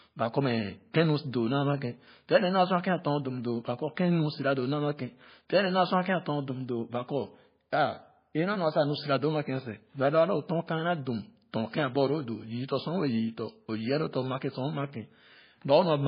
ba kɔ mɛ kèn nu dum doo, na ma kèn pya nee naa sua ken a tɔn dum doo, ba kɔ ken nu sira doo na ma ken pya nee naa sua ken a tɔn dum doo ba kɔ aa é nor a nua nu sora doo a ma ken seh but lo a loo tɔn kaana dum tɔn ken aborloo doo yii tɔn sor yii tɔn o yii a loo tɔn ma ken sor ma ken lorgor mi